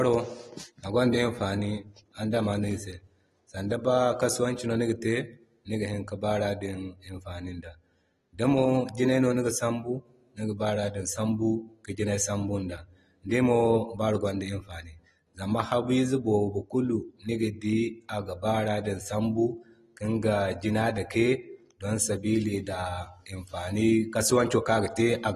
Baro agonda imfani andamayze se Sanda ba kasuwancu no niga te niga hini ka baara din imfani da. Di mo ginay no niga sambun ni ga baara din sambu ki ginay sambun da. Ni dii mo baaro gwanda imfani zama habize boobo kulu ni ga di aga baara din sambu kin ga gina dake don sabili da imfani kasuwanco kan aga te, aga